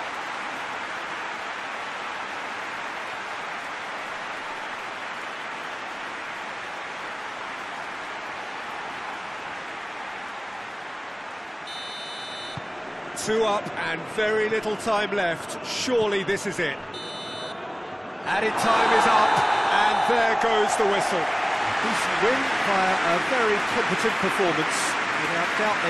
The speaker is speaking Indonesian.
Two up and very little time left. Surely this is it. Added time is up, and there goes the whistle. Decent win via a very competent performance. Without doubt, they